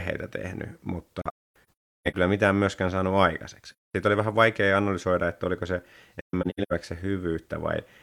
virheitä tehnyt, mutta – ei ne kyllä mitään myöskään saanut aikaiseksi. siitä oli vähän vaikea analysoida, että oliko se enemmän Ilveksen hyvyyttä vai